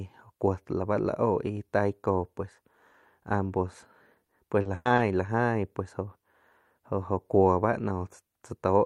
íh cuo la bá la óh ih taig kó pues ambos pues la gain la gain pues jó-jó kuó ba nóh tzá tóh